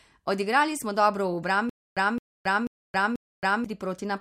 Odigrali smo dobro v obrambi, hitri